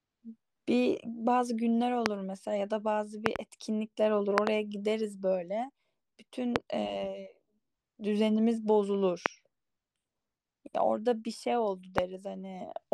bir bazı günler olur mesela ya da bazı bir etkinlikler olur. Oraya gideriz böyle. Bütün e, düzenimiz bozulur. Ya orada bir şey oldu deriz hani